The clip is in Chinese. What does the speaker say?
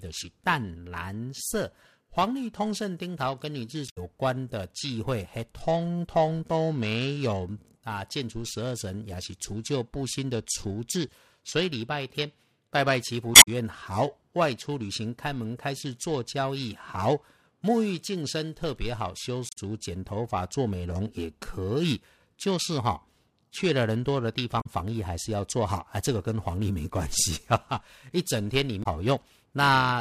的是淡蓝色。黄历通胜丁桃，跟你日有关的忌讳，还通通都没有。啊，建除十二神也是除旧布新的除字，所以礼拜天拜拜祈福愿好，外出旅行开门开市做交易好，沐浴净身特别好，修手足剪头发做美容也可以，就是哈。去了人多的地方，防疫还是要做好。哎，这个跟黄历没关系。哈哈，一整天里好用。那